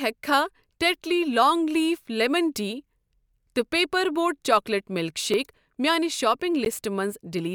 ہٮ۪کہٕ کھہ Tetley long leaf lemon tea تہٕ paper boat chocolate milk shake میاٛنہِ شاپِنٛگ لِسٹہٕ منٛزٕ ڈلیٹ